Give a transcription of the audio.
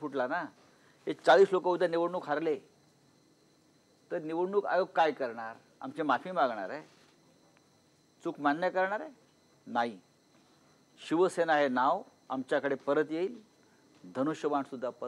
फुटला ना हे चाळीस लोक उद्या निवडणूक हरले तर निवडणूक आयोग काय करणार आमची माफी मागणार आहे चूक मान्य करणार आहे नाही शिवसेना हे नाव आमच्याकडे परत येईल धनुष्यबाणसुद्धा